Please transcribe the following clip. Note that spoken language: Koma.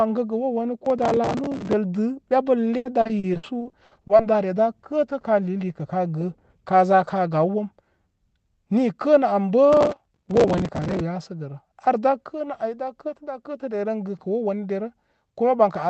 paygəgə wəw wanu ko daŋ lanu dəl də yabəlle da yisu wan da re da kətə kali likə ka gə ka za ka gaw wom ni kənə am bə wo wanikə are yasəgə rə arda kənə ay da kətə da kətə reren gəkə wo wani derə kuma baŋkə a